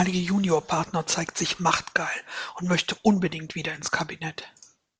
Juniorpartner zeigt sich machtgeil und möchte unbedingt wieder ins Kabinett.